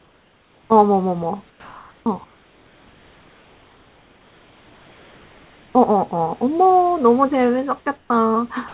어머머머 어어어어 어, 머 너무 재밌었겠다